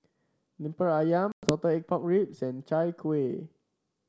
lemper ayam Salted Egg Pork Ribs and Chai Kueh